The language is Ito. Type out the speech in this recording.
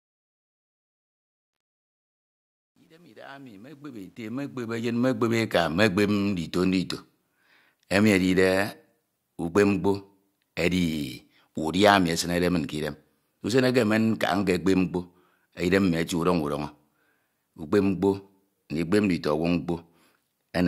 mkpo inyene se mmimo idiade. Idan idahami mekpep eka, mekpep ndito ndito enu edide ukpep mkpo edi udia emi esinede min ke idam. Usen eke me nkaha nkekpep mkpo, idam mmi etie udọño udọño. Ukpep mkpo, ndikpep nditọñwọñ mkpo enem